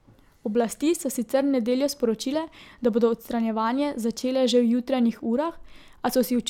Oblasti so sicer v nedeljo sporočile, da bodo odstranjevanje začele že v jutranjih urah, a so si